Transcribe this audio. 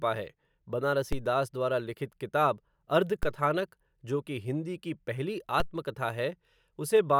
है, बनारसीदास द्वारा लिखित किताब, अर्धकथानक, जो कि हिंदी की पहली आत्मकथा है, उसे